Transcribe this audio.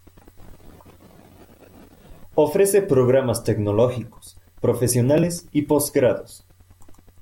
Ofrece programas tecnológicos, profesionales y postgrados.